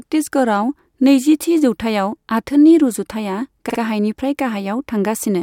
छत्तीसगढ़आव नैजिथि जौथायाव आथोननि रुजुथाया गाहायनिफ्राय गाहायाव थांगासिनो।